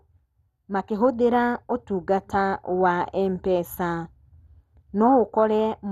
makĩhũthĩra ũtungata wa M-pesa. Noũkore